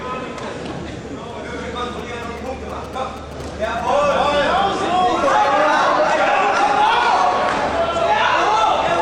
Jawohl!